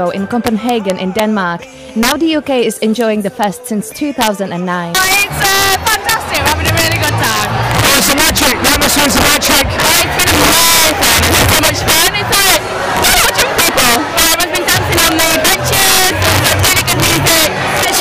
in Copenhagen in Denmark. Now the UK is enjoying the fest since 2009. Oh, it's uh, fantastic, we're having a really good time. Oh, it's electric, the atmosphere is electric. Oh, it's been amazing, it's been so much fun. It's like quite a lot of young people,